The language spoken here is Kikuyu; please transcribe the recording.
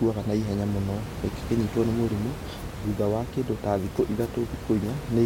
igĩkuaga naihenya mũno, ĩngĩkĩnyitwo nĩ mũrimũ thutha wa kĩndu ta thikũ ithatu thikũ inya,